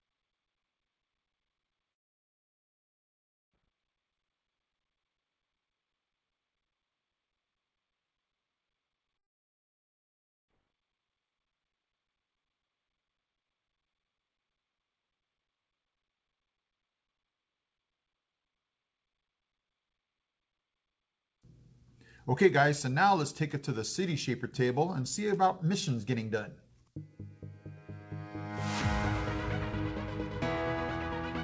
Okay guys, so now let's take it to the city shaper table and see about missions getting done.